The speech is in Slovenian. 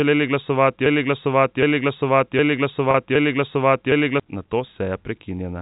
želeli glasovati nato seja prekinjena.